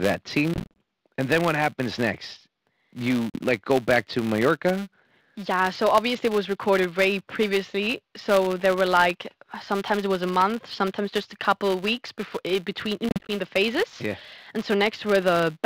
that team, and then what happens next? You like go back to Mallorca. Yeah, so obviously it was recorded way previously. So there were like sometimes it was a month, sometimes just a couple of weeks before eh, in between in between the phases. Yeah. And so next were the